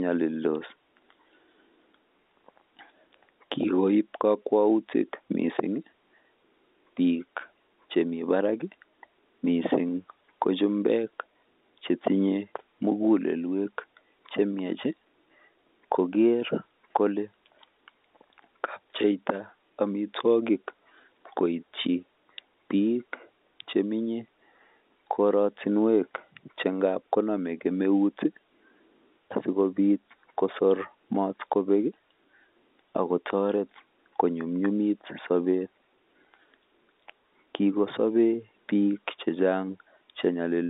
chenyolildos. Kikoin kokwoutik missingi bik chemii barak kii missing ko chumbek chetinye mugulelwek chemiach koker kole kapcheita omitwokik koityi bik chemenyech korotunwek che anan konome kemeut tii asikopit kosir motkobek kii ak kotoret konyumnyumit sobet . Kikosoben bik chechang chenyolildos